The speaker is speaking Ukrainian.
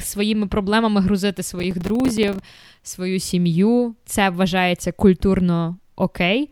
своїми проблемами грузити своїх друзів, свою сім'ю. Це вважається культурно окей.